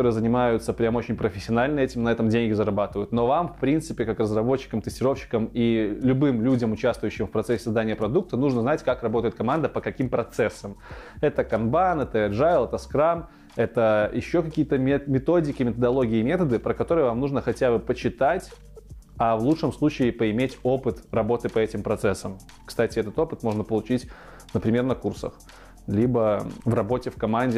занимаются прям очень профессионально этим, на этом деньги зарабатывают. Но вам, в принципе, как разработчикам, тестировщикам и любым людям, участвующим в процессе создания продукта, нужно знать, как работает команда, по каким процессам. Это Kanban, это Agile, это Scrum, это еще какие-то методики, методологии и методы, про которые вам нужно хотя бы почитать, а в лучшем случае поиметь опыт работы по этим процессам. Кстати, этот опыт можно получить, например, на курсах либо в работе в команде